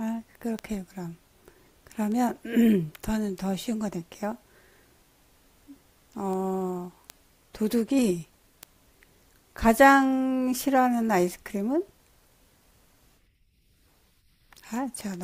아, 그렇게요. 그럼 그러면 저는 더 쉬운 거 낼게요. 어, 도둑이 가장 싫어하는 아이스크림은? 아, 제가